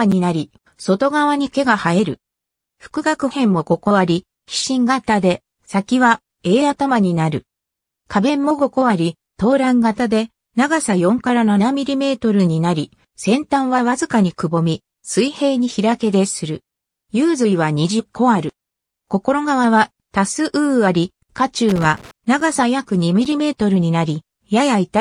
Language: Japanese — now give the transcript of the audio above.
になり、外側に毛が生える。副学編もここあり、飛信型で、先は、ええ頭になる。花弁もここあり、頭蘭型で、長さ4から7ミリメートルになり、先端はわずかにくぼみ、水平に開けでする。幽髄は20個ある。心側は多数あり、下中は長さ約2トルになり、やや